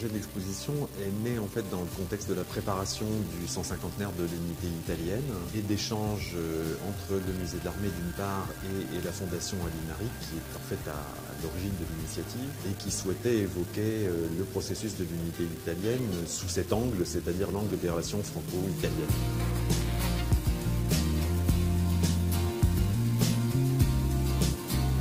de l'exposition est né en fait dans le contexte de la préparation du 150e de l'unité italienne et d'échanges euh, entre le musée de l'armée d'une part et, la fondation Alinari qui est en fait à l'origine de l'initiative et qui souhaitait évoquer euh, le processus de l'unité italienne sous cet angle, c'est-à-dire l'angle des relations franco-italiennes.